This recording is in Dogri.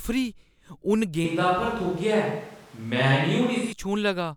रेफरी, उन गेंदा पर थुक्केआ ऐ। में नेईं हून इस्सी छूह्‌न लगा।